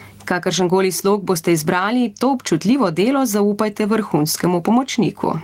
Kakršenkoli slog boste izbrali, to občutljivo delo zaupajte vrhunskemu pomočniku.